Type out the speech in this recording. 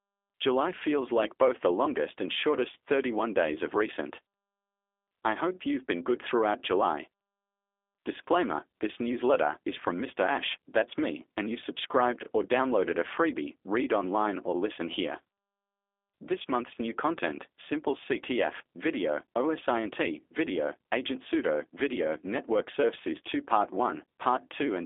July feels like both the longest and shortest 31 days of recent. I hope you've been good throughout July. Disclaimer this newsletter is from Mr. Ash, that's me, and you subscribed or downloaded a freebie, read online or listen here. This month's new content, Simple CTF, Video, OSINT, Video, Agent Sudo, Video, Network Services 2 Part 1, Part 2 and